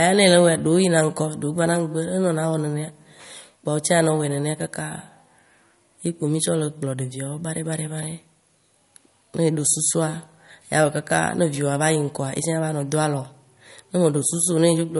ne ele wɔa, ɖewo yina ŋgɔ, ɖewo vana mgbe enɔna wɔ nenea kpoa wotsã anɔ wɔ nenea, kakaaa, ye kpo mì tsɔ le kplɔ ɖeviawo baɖe baɖe baɖe. Ne eɖo sususa, ya wɔ kakaa ne viwoa va yi ŋgɔa, ye tsã la va nɔ do alɔ wò. Ne meɖe susu o ye edzo gblɔ